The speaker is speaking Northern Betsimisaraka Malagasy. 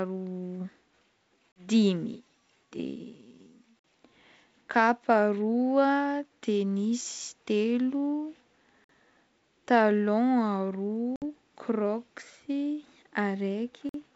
kiraro dimy de kapa roa, tennis telo, talon aroa, crocs i araiky,